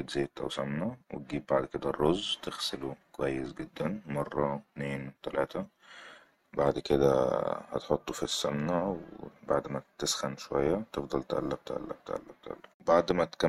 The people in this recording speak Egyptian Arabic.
زيت او سمنة وتجيب بعدها رز وتخسله كويس جدن مرة اتنين تلاته بعد كدا تحطه في السمنة وبعد م تسخن شوية تفضل تئلب تئلب تئلب بعد متكمل